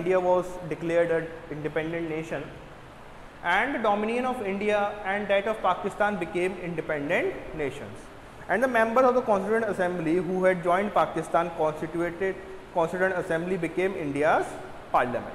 India was declared an independent nation and the dominion of India and that of Pakistan became independent nations and the members of the constituent assembly who had joined Pakistan constituted constituent assembly became India's parliament